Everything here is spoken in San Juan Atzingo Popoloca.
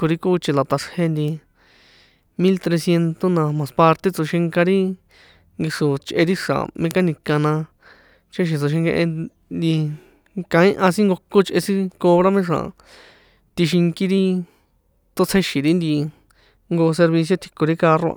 ri kochi na ṭꞌaxrje nti mil tresciento, na mas parte tsoxenka ri nkexró chꞌeri xra̱ mecánica, na ticháxi̱n tsoxenkehe nti kaíha sin nkokon chꞌe si cobra méxra̱ tꞌixinkiri ṭotsjexi̱n ri nti nko servicio tjiko ri carro